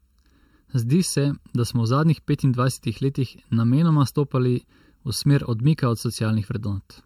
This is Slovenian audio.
Zdi se, da smo v zadnjih petindvajsetih letih namenoma stopali v smer odmika od socialnih vrednot.